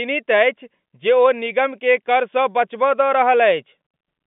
घृणित अछि जे ओ निगमकेँ करसँ बचब दऽ रहल छथि।